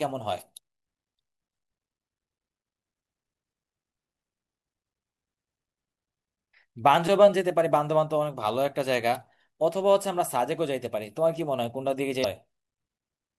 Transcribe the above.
কেমন হয় বান্দরবান যেতে পারি বান্দরবান তো অনেক ভালো একটা জায়গা অথবা হচ্ছে আমরা সাজেকও যাইতে পারি তোমার কি মনে হয় কোনটা দিকে হয়